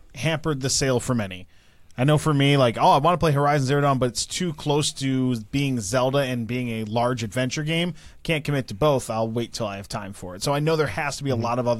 hampered the sale for many. I know for me, like, oh, I want to play Horizon Zero Dawn, but it's too close to being Zelda and being a large adventure game. Can't commit to both. I'll wait till I have time for it. So I know there has to be a mm-hmm. lot of